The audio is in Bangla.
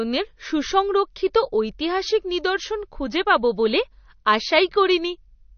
ধরনের সুসংরক্ষিত ঐতিহাসিক নিদর্শন খুঁজে পাব বলে আশাই করিনি!